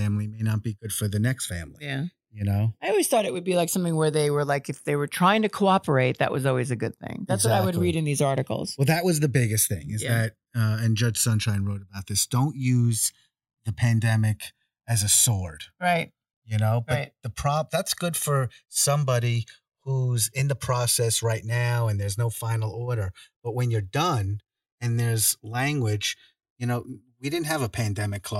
family may not be good for the next family. Yeah. You know, I always thought it would be like something where they were like, if they were trying to cooperate, that was always a good thing. That's exactly. what I would read in these articles. Well, that was the biggest thing is yeah. that, uh, and Judge Sunshine wrote about this. Don't use the pandemic as a sword, right? You know, but right. the prop that's good for somebody who's in the process right now, and there's no final order. But when you're done, and there's language, you know, we didn't have a pandemic